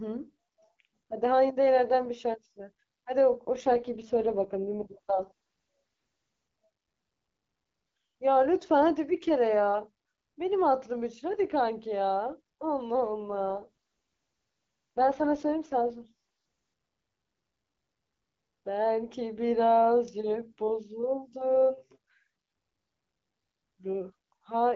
hı. Hadi Hande Yener'den bir şarkı söyle. Hadi o, o şarkıyı bir söyle bakalım bir mırıldan. Ya lütfen hadi bir kere ya. Benim hatırım için hadi kanki ya. Allah Allah. Ben sana söyleyeyim sen sor. Belki birazcık bozuldun. Ruh. Hay